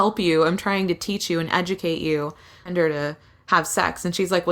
help you. I'm trying to teach you and educate you. Tinder to have sex. And she's like, Well,